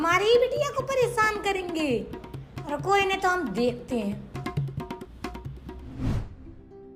हमारी ही बिटिया को परेशान करेंगे और कोई नहीं तो हम देखते हैं